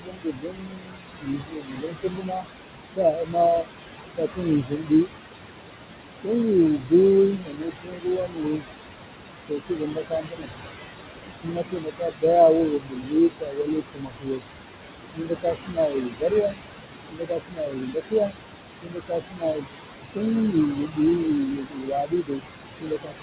kurɗina ɗi Lthin ghin ɗi Lthin karɗina, ca U’mma Ca khin ghinshin ɗin ɗinghi wu bini ghani khin ruwanwi, to civun ndaka mbunau, tuna ci ndaka bayawi daga ɗi wuyi ca wali khimahyiyai, hyi ndaka sina ghi wu variya, hyi ndaka Sina ghiwu ndakhiya hyi ndaka Sina ɗin ghi wu ɗi wi waɗi dai ayi ndaka Sinau,